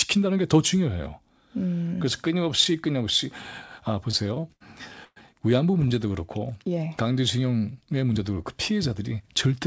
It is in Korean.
지킨다는 게 더 중요해요. 음. 그래서 끊임없이 끊임없이 아 보세요. 위안부 문제도 그렇고 예. 강제징용의 문제도 그렇고 피해자들이 절대로